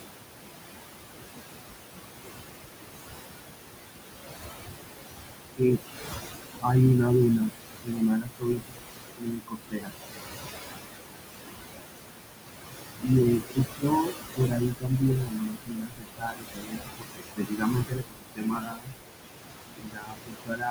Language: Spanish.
Que hay una duna en una de las provincias eh, costeras. Y de hecho, por ahí también hay unas minas de sal y todo eso, porque precisamente el ecosistema da, da justo al